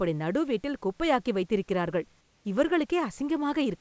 இப்படி நடு வீட்டில் குப்பையாக்கி வைத்திருக்கிறார்கள்.. இவர்களுக்கே அசிங்கமாக